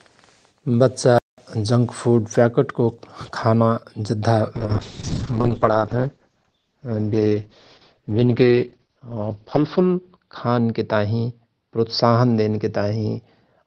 बच्चा जंकफुड प्याकेटको खाना जद्धा मन पणात हयं । बे विनके फलफुल खान के ताहि प्रोत्साहन देनके ताहिँ